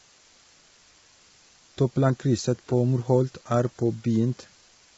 Toplankrysset på Morholt er påbegynt.